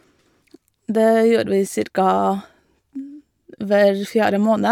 Det gjør vi cirka hver fjerde måned.